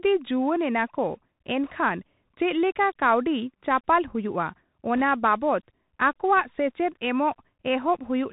ᱡᱩᱫᱤ ᱡᱩᱣᱟᱹᱱ ᱮᱱᱟᱠᱚ, ᱮᱱᱠᱷᱟᱱ ᱪᱮᱫᱞᱮᱠᱟ ᱠᱟᱹᱣᱰᱤ ᱪᱟᱯᱟᱞ ᱦᱩᱭᱩᱜᱼᱟ, ᱚᱱᱟ ᱵᱟᱵᱚᱛ ᱟᱠᱚᱣᱟᱜ ᱥᱮᱪᱮᱫ ᱮᱢᱚᱜ ᱮᱦᱚᱵ ᱦᱩᱭᱩᱜ